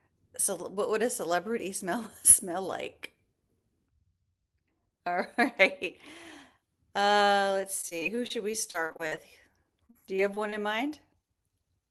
so what would a celebrity smell smell like? All right. Uh, let's see. Who should we start with? Do you have one in mind?